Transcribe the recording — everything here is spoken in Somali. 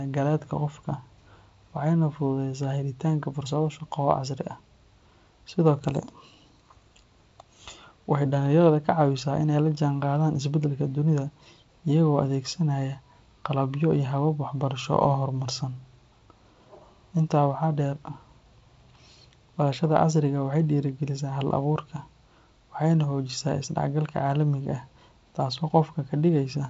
garaadka qofka, waxayna fududeysaa helitaanka fursado shaqo oo casri ah. Sidoo kale, waxay dhalinyarada ka caawisaa in ay la jaanqaadaan isbeddelka dunida, iyagoo adeegsanaya qalabyo iyo habab waxbarasho oo horumarsan. Intaa waxaa dheer, barashada casriga ah waxay dhiirrigelisaa hal-abuurka, waxayna xoojisaa isdhexgalka caalamiga ah, taas oo qofka ka dhigaysa